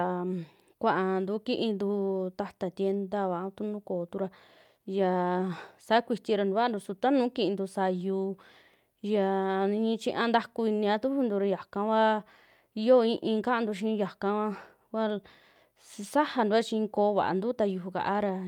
yaa kuaantu kii tukuntu ta'ta tiendaba ah tu nuu koo tura yaa saa kuitiva ra stukuavantu su taa nu koo, kiintu sayuu yaa i'i chiñq ntakuu inia tufintura yaka ua yioo i'ií kantu xii yaka kuaa sisajantu va chii i'i koo va'a kuntuu ta yujuu kaa ra